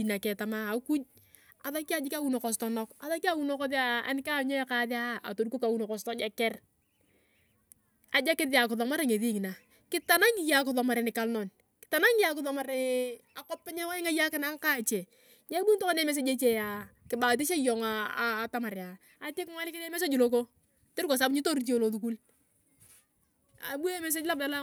nakeng tamaa akuj asakia jik awi nakosi tonok asakia awi nakosia ani kany ayong ejasia atodukok awi nakosi tojeker. Ajekis a kisomare ngesi ngina kitanangi iyong akisomare nikalonan kitanangi iyong akisomare akop nape nyinanga iyong kaa ache nyebuni tokona emesej echea kibatisha iyong atamarea ati kingolikinae emesej kotere kwasabu nitorit iyong losukul abu emesej labda loa